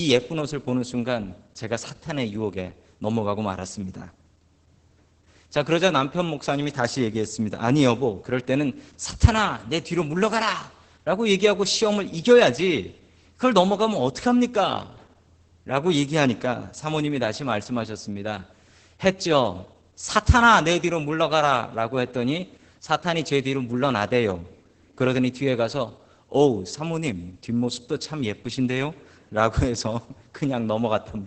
예쁜 옷을 보는 순간 제가 사탄의 유혹에 넘어가고 말았습니다. 자 그러자 남편 목사님이 다시 얘기했습니다. 아니 여보 그럴 때는 사탄아 내 뒤로 물러가라 라고 얘기하고 시험을 이겨야지 그걸 넘어가면 어떡합니까? 라고 얘기하니까 사모님이 다시 말씀하셨습니다. 했죠. 사탄아, 내 뒤로 물러가라. 라고 했더니 사탄이 제 뒤로 물러나대요. 그러더니 뒤에 가서 어우, 사모님, 뒷모습도 참 예쁘신데요? 라고 해서 그냥 넘어갔답니다.